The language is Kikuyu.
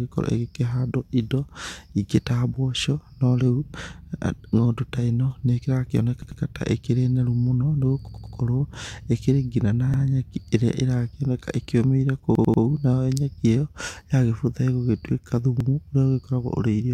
ĩgĩkorwo ĩkĩhandwo indo ingĩ ta mboco, no rĩu ng'ũndu ta ĩno nĩ ĩrakioneka ta ĩrĩ noru mũno. Nĩ gũkorwo ĩkirĩ ngina na nyeki ĩrĩa ĩrakĩoneka ĩkĩũmĩire kũu nayo nyeki ĩyo yagĩbutha ĩgũgĩtuĩka thumu ũrĩa ũgĩkoragwo ũrĩ irio